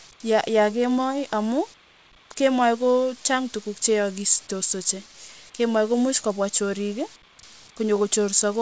ya- ya yakemoi amu kemoi ko chang tukuk che akistos ochei, kemoi komuuch kopwa choriik, konyokochorsa,